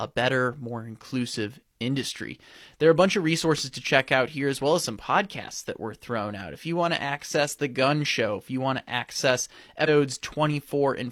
a better, more inclusive industry. There are a bunch of resources to check out here, as well as some podcasts that were thrown out. If you want to access The Gunn Show, if you want to access episodes 24 and